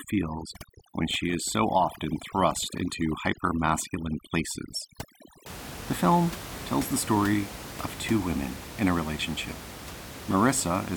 feels when she is so often thrust into hypermasculine places. The film tells the story of two women in a relationship. Marissa is